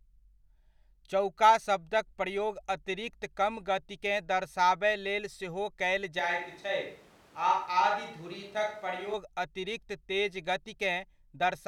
चौका शब्दक प्रयोग अतिरिक्त कम गतिकेँ दर्शाबय लेल सेहो कयल जाइत छै आ आदि धुरीथ के प्रयोग अतिरिक्त तेज गतिकेँ